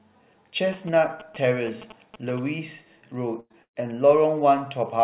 Chestnut Terrace Lewis Road and Lorong One Toa